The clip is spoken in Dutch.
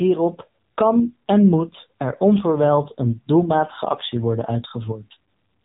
hierop kan en moet er onverwijld een doelmatige actie worden uitgevoerd.